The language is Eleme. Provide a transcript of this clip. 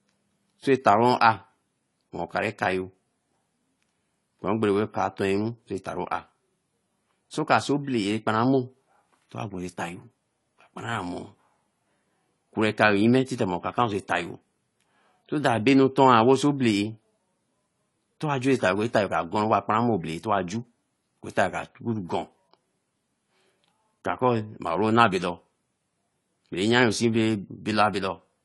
soe ota roe ah. wen ka re kaya. so ka see obalea see kpanranmei. akparan ran amoi kura ekayo yime so etayo so that abanu toma wa see obelea ewa kparanmei to wa ju. kra ko aowe ra nah bodo. bere yanransi bae nabodo.